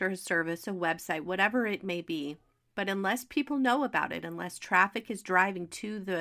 or a service, a website, whatever it may be, but unless people know about it, unless traffic is driving to the